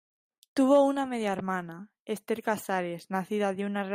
Tuvo una media hermana, Esther Casares, nacida de una